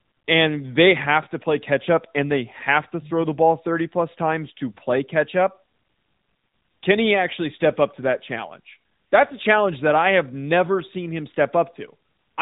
and they have to play catch up and they have to throw the ball 30 plus times to play catch up, can he actually step up to that challenge? That's a challenge that I have never seen him step up to. I